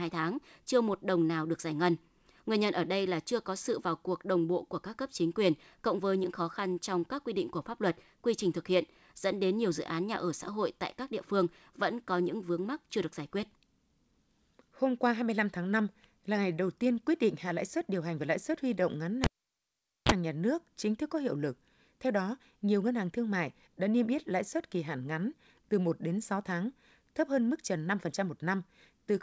2 tháng, chưa một đồng nào được giải ngân. Nguyên nhân ở đây là chưa có sự vào cuộc đồng bộ của các cấp chính quyền, cộng với những khó khăn trong các quy định của pháp luật, quy trình thực hiện, dẫn đến nhiều dự án nhà ở xã hội tại các địa phương vẫn có những vướng mắc chưa được giải quyết. Hôm qua 25 tháng 5 là ngày đầu tiên quyết định hạ lãi suất điều hành và lãi suất huy động ngắn hàng Nhà nước chính thức có hiệu lực – theo đó, nhiều ngân hàng thương mại đã niêm yết lãi suất kỳ hạn ngắn từ 1 đến 6 tháng, thấp hơn mức trần 5% một năm, từ